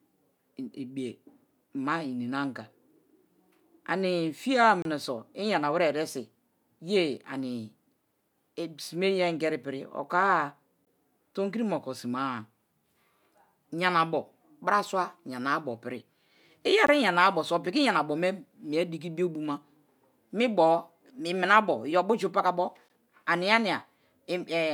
i̱bi̱ma i̱ni̱na anga ini fiya-a mineso iyana we̱re̱ e̱re̱sin ye̱a anisime iyerige̱ri piri okoa-a. Tomikiri me̱ o̱ko̱sima-a, yanabo bra suwa yana-a bo̱ piri. I̱ye̱ri̱ yana-abo so̱ piki yanabo me̱ mie̱ diki bio bu̱ma mibo̱-o̱ iminabo̱ iyo̱bu̱ju̱ pakabo̱ ania-nia ehmn